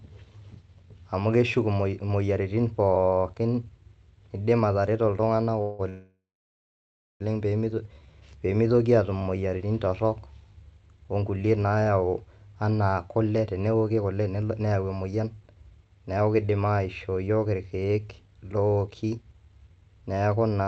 amu keshuk imoyiaritin pookin eidim atareto iltung'anak oleng' pemeitoki aatum imoyiaritin torrok oo nkulie naayau ena kule tenewoki kule neyau emoyian neeku keidim ishoo iyiok irkiek loowoki neeku na